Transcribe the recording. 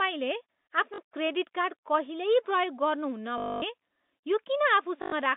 तपाईँले आफ्नो credit card कहिल्यै प्रयोग गर्नुहुन्न यो किन आफूसँग